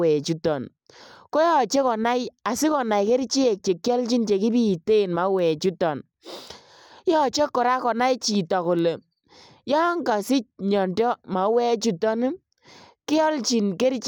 mauechuton, koyoche konai asikiolchi kerichek chekibiten mauechuton, yoche konai chito koraa kole yon kosich miondo mauechuton ii keolchin kerichek